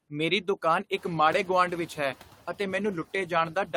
ਮੇਰੀ ਦੁਕਾਨ ਇੱਕ ਮਾੜੇ ਗੁਆਂਢ ਵਿੱਚ ਹੈ ਅਤੇ ਮੈਨੂੰ ਲੁੱਟੇ ਜਾਣ ਦਾ ਡਰ